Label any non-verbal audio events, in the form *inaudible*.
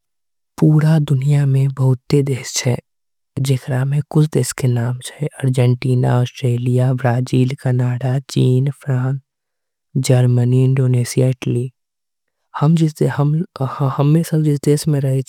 पूरा दुनिया में बहुत्ते देश चहें जिकरा में कुछ देश के नाम चहें। अर्जंटीना, अस्ट्रेलिया, ब्राजील, कनाडा, चीन, फ्रांथ। जर्मनी, इंडोनेसिया, इतलीग हम *hesitation* जिस। देश में रही